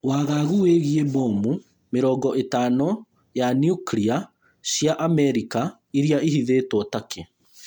Wagagu wĩĩgiĩ bomu mĩrongo ĩtano ya niukria cia amerika iria ihithĩtwo Turkey